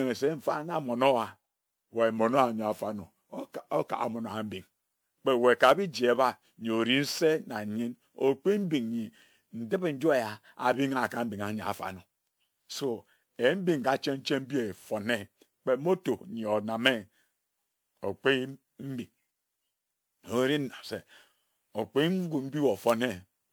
se mfa na mmone owa ye mmonor aye afanor oka okaga mmon owa mbing kpe ye kabiji ebar nyor ere nse na nyen okpi mbin nyi ndipe-nju eya aringha ka mbinga anyi afanor so eyim mbim nga chen chen mbi efone kpe motor nyi wae oname okiyim mbid orena se okpi ngun mbi ofone